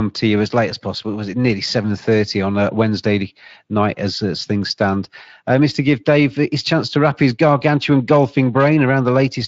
to you as late as possible was it nearly seven thirty on a uh, Wednesday night, as, as things stand, um, uh, is to give Dave his chance to wrap his gargantuan golfing brain around the latest